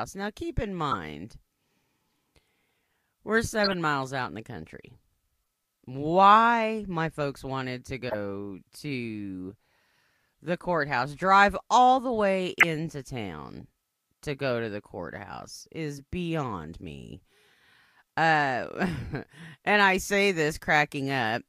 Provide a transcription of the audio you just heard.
Now keep in mind, we're seven miles out in the country. Why my folks wanted to go to the courthouse, drive all the way into town to go to the courthouse is beyond me. Uh, and I say this cracking up,